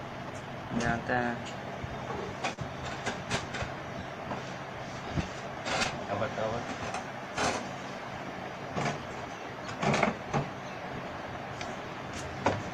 जानते हैं